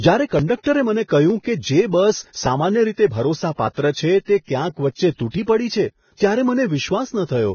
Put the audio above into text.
જ્યારે કંડક્ટરે મને કહ્યું કે જે બસ સામાન્ય રીતે ભરોસાપાત્ર છે તે ક્યાંક વચ્ચે તૂટી પડી છે ત્યારે મને વિશ્વાસ ન થયો!